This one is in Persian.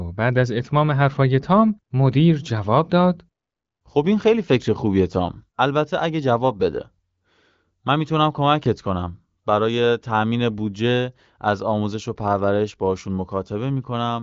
و بعد از اتمام حرفای تام مدیر جواب داد خب این خیلی فکر خوبیه تام البته اگه جواب بده من میتونم کمکت کنم برای تأمین بودجه از آموزش و پرورش باشون مکاتبه میکنم